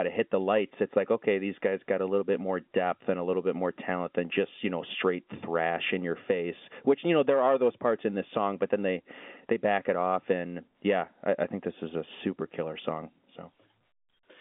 of Hit the Lights, it's like, okay, these guys got a little bit more depth and a little bit more talent than just, you know, straight thrash in your face, which, you know, there are those parts in this song, but then they, they back it off. And yeah, I, I think this is a super killer song. So.